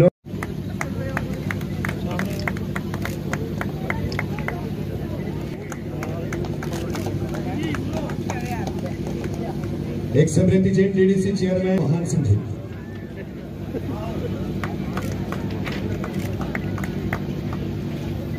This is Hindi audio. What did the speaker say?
एक समृद्धि जैन टीडीसी चेयरमैन महान सिंह जी